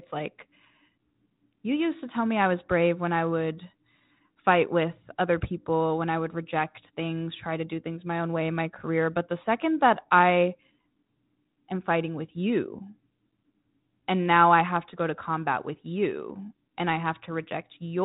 it's like you used to tell me I was brave when I would fight with other people, when I would reject things, try to do things my own way in my career, but the second that I am fighting with you, and now I have to go to combat with you and I have to reject your